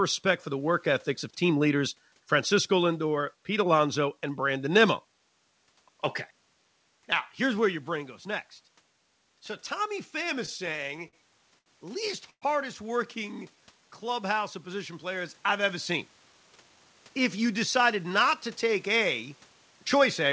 respect for the work ethics of team leaders Francisco Lindor, Pete Alonso, and Brandon Nimmo. Okay. Now, here's where your brain goes next. So Tommy Pham is saying least hardest working clubhouse of position players I've ever seen. If you decided not to take A, choice A,